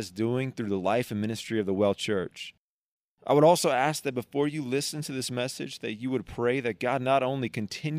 is doing through the life and ministry of the Well Church. I would also ask that before you listen to this message that you would pray that God not only continues